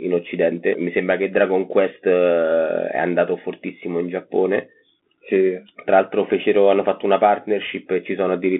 Occidente. Mi sembra che Dragon Quest eh, è andato fortissimo in Giappone. Sì. Tra l'altro fecero, hanno fatto una partnership e ci sono